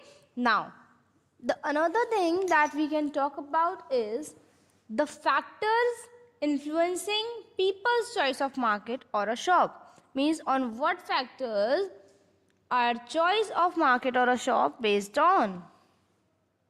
now the another thing that we can talk about is the factors influencing people's choice of market or a shop means on what factors are choice of market or a shop based on